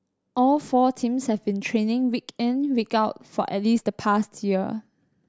all four teams have been training week in week out for at least the past year